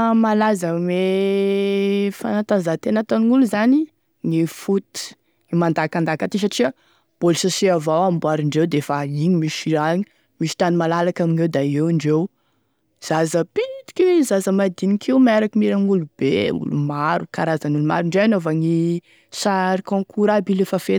malaza ame fanantanjahantena tena malaza ataon'olo zany da gne foot, mandakandaka ty satria boly sachet evao gn'amboarindreo defa igny misy iragny, misy tany malalaky amigneo da eo indreo, zaza pitiky zaza madiniky io miaraky mihira amin'ny olo be, olo maro, karazan'olo maro, ndre hanaovagny sary concours aby io lefa fety